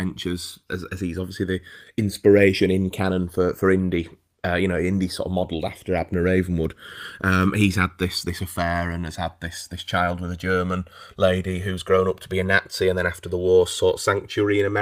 adventures, as, as he's obviously the inspiration in canon for, for Indy uh, you know, Indy sort of modelled after Abner Ravenwood. Um, he's had this this affair and has had this this child with a German lady who's grown up to be a Nazi, and then after the war sought sanctuary in